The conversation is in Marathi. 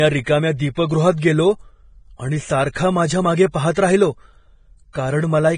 रिकाम्या दीपगृहात गेलो आणि सारखा माझ्या मागे पाहत राहिलो, कारण मला एक